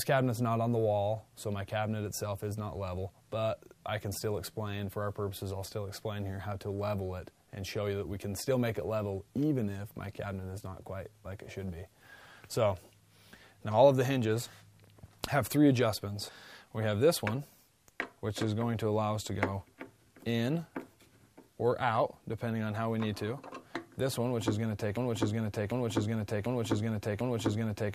cabinet's not on the wall, so my cabinet itself is not level, but I can still explain, for our purposes, I'll still explain here how to level it and show you that we can still make it level even if my cabinet is not quite like it should be. So, now all of the hinges have three adjustments. We have this one, which is going to allow us to go in or out, depending on how we need to this one, which is going to take